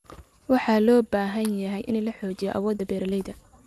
Waxa loo baahan yahay in la xoojiyo awoodda beeralayda.